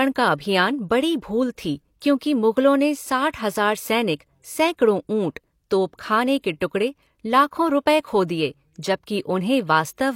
का अभियान बड़ी भूल थी, क्योंकि मुग़लों ने साठ हज़ार सैनिक, सैकड़ों ऊँट, तोपख़ाने के टुकड़े, लाखों रुपये खो दिए, जबकि उन्हें वास्तव